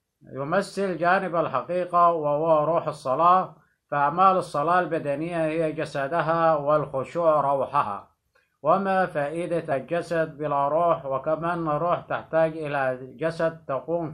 يمثل جانب الحقيقة وهو روح الصلاة فأعمال الصلاة البدنية هي جسدها والخشوع روحها وما فائدة الجسد بلا روح وكما أن الروح تحتاج إلى جسد تقوم